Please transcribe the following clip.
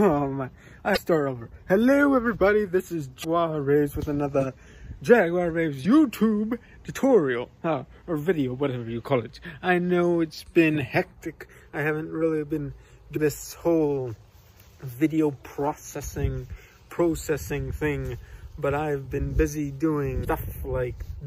Oh my, I start over. Hello everybody, this is Jaguar Raves with another Jaguar Raves YouTube tutorial, or video, whatever you call it. I know it's been hectic. I haven't really been this whole video processing, processing thing but I've been busy doing stuff like